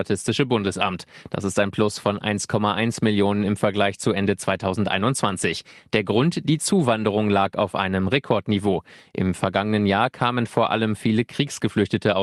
Statistische Bundesamt. Das ist ein Plus von 1,1 Millionen im Vergleich zu Ende 2021. Der Grund, die Zuwanderung lag auf einem Rekordniveau. Im vergangenen Jahr kamen vor allem viele Kriegsgeflüchtete